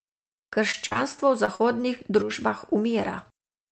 Krščanstvo v zahodnih družbah umira.